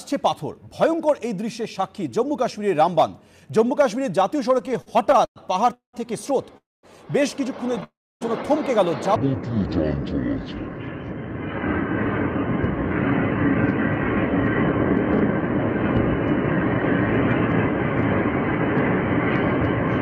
আসছে পাথর ভয়ঙ্কর এই দৃশ্যের সাক্ষী জম্মু কাশ্মীরের রামবান জম্মু কাশ্মীরের জাতীয় সড়কে হঠাৎ পাহাড় থেকে স্রোত বেশ কিছুক্ষণের জন্য থমকে গেল যাবতীয় যান চলাচল